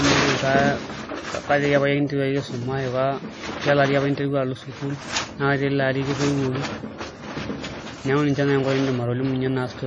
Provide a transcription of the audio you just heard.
ketiai apa iyie interua aisuma tialo ari apa interua alo sukuul naa ketialo ari kitoiuoki neeku ninche naai nkuti niidim atolimunyie